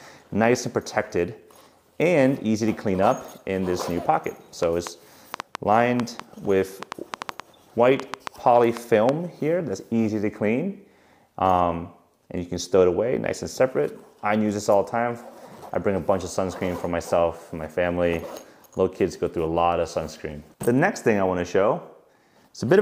nice and protected and easy to clean up in this new pocket. So it's lined with white poly film here that's easy to clean. Um, and you can stow it away nice and separate. I use this all the time. I bring a bunch of sunscreen for myself, my family. Little kids go through a lot of sunscreen. The next thing I wanna show it's a bit of